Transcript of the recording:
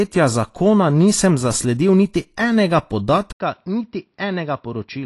zakona nisem zasledil niti enega podatka, niti enega poročila!